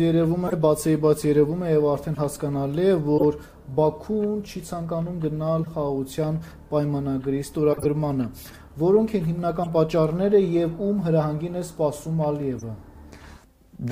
երևում է, բացեի բաց երևում է եւ արդեն հասկանալի է, որ Բաքուն չի ցանկանում գնալ խաղաղության պայմանագրի ստորագրմանը, որոնք են հիմնական պատճառները եւ ում հրահանգին է սպասում Ալիևը։